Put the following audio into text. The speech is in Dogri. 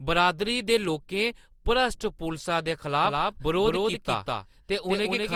बरादरी दे लोकें भ्रश्ट पुलसा दे खलाफ बरोध करी दित्ता गे ते उʼनें गी